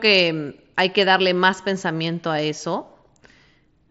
que hay que darle más pensamiento a eso.